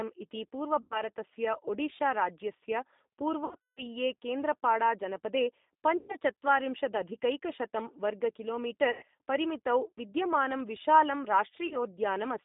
इति पूर्वभारतस्य ओडिशाराज्यस्य पूर्वोत्तरीये केन्द्रपाड़ाजनपदे पञ्च चत्वारिन्शदधिकैकशतम् वर्ग किलोमीटर् परिमितौ विद्यमानं विशालं राष्ट्रियोद्यानम्